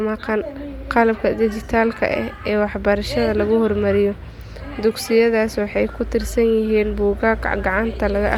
maqan qalabka dhijitaalka ah ee waxbarashada lagu hormariyo. Dugsiyadaas waxay ku tiirsan yihiin buugaag gacanta laga